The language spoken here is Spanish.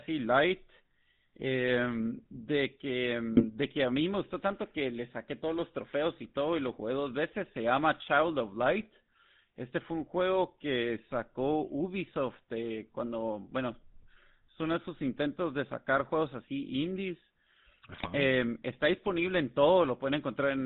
así light. Em, de, que, de que a mí me gustó tanto que le saqué todos los trofeos y todo y lo jugué dos veces. Se llama Child of Light. Este fue un juego que sacó Ubisoft cuando, bueno, es uno de sus intentos de sacar juegos así indies. Em, está disponible en todo, lo pueden encontrar